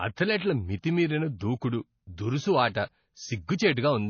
అథ్లెట్ల మితిమీరిన దూకుడు, దురుసు ఆట సిగ్గుచేటుగా ఉంది.